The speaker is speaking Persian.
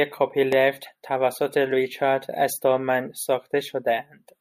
کپیلفت توسط ریچارد استالمن ساخته شدهاند